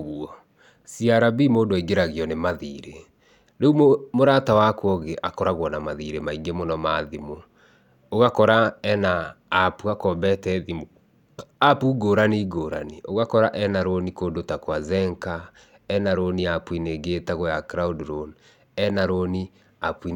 ũguo. CRB mũndũ aingĩragio nĩ mathirĩ. Rĩu mũrata wakwa ũngĩ akoragwo na mathirĩ maingĩ mũno ma thimũ. Ũgakora ena App akombete thimũ, App ngũrani ngũrani. Ũgakora ena rũni ta kwa Zenka, ena rũni App inĩ ĩngĩ ĩtagwo ya Cloud Loan, ena rũni App